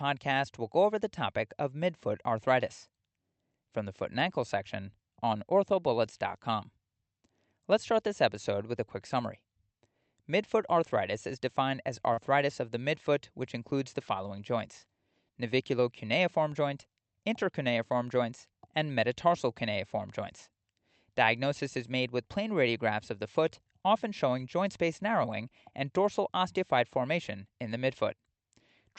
podcast will go over the topic of midfoot arthritis from the foot and ankle section on orthobullets.com. Let's start this episode with a quick summary. Midfoot arthritis is defined as arthritis of the midfoot, which includes the following joints naviculocuneiform joint, intercuneiform joints, and metatarsal cuneiform joints. Diagnosis is made with plain radiographs of the foot, often showing joint space narrowing and dorsal osteophyte formation in the midfoot.